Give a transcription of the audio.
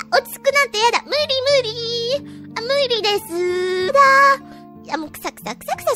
だ落ち着くなんてやだ無理無理あ無理でだいやもうくさくさくさくさ